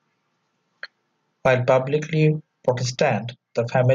While publicly Protestant, the family